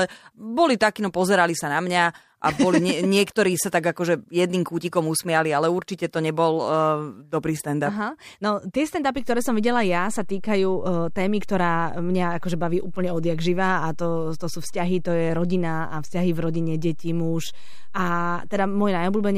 boli takí, no pozerali sa na mňa a boli nie, niektorí sa tak akože jedným kútikom usmiali, ale určite to nebol uh, dobrý stand-up. Aha. No tie stand-upy, ktoré som videla ja, sa týkajú uh, témy, ktorá mňa akože baví úplne odjak živá a to, to sú vzťahy, to je rodina a vzťahy v rodine, deti, muž, a teda môj najobľúbenejší